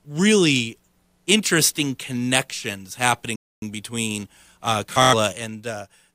really interesting connections happening between uh, Carla and uh, somebody